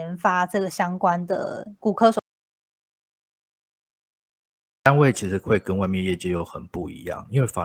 研发这个相关的骨科手单位其实会跟外面业界又很不一样，因为法